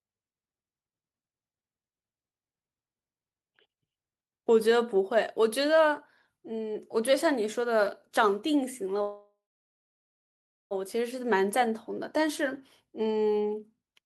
我觉得不会，我觉得，嗯，我觉得像你说的长定型了，我其实是蛮赞同的。但是，嗯，